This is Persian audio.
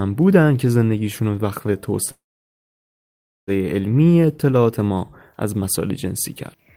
هم بودند که زندگیشون رو وقف توسعه علمی اطلاعات ما از مسائل جنسی کرد